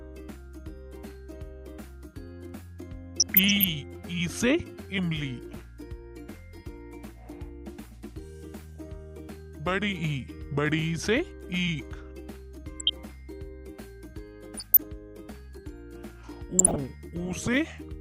ई ई से इमली बड़ी ई बड़ी ई से ईक ऊ ऊ से